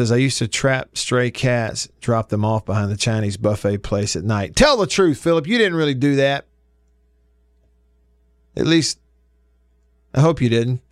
says, I used to trap stray cats, drop them off behind the Chinese buffet place at night. Tell the truth, Philip. You didn't really do that. At least, I hope you didn't.